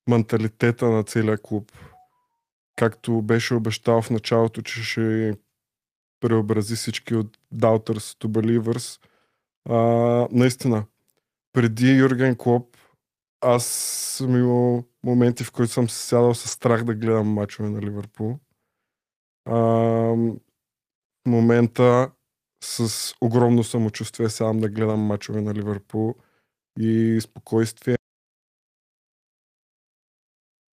менталитета на целия клуб. Както беше обещал в началото, че ще преобрази всички от Doubters to Believers. А, наистина, преди Юрген Клоп, аз съм имал моменти, в които съм сядал с страх да гледам мачове на Ливърпул. А, в момента с огромно самочувствие сядам да гледам мачове на Ливърпул и спокойствие